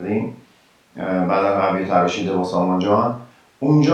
کردیم بدن قوی و تراشیده با سامان جان اونجا